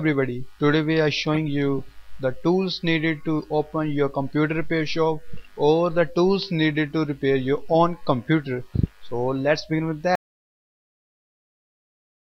everybody today we are showing you the tools needed to open your computer repair shop or the tools needed to repair your own computer so let's begin with